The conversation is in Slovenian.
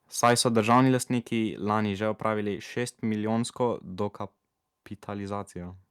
saj so državni lastniki lani že opravili šestmilijonsko dokapitalizacijo.